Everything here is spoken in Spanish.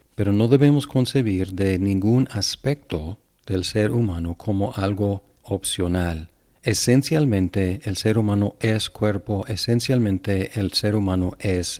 pero no debemos concebir de ningún aspecto del ser humano como algo opcional. Esencialmente el ser humano es cuerpo, esencialmente el ser humano es